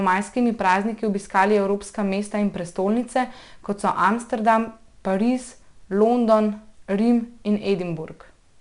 prvomajskimi prazniki obiskali evropska mesta in prestolnice, kot so Amsterdam, Pariz, London, Rim in Edinburg.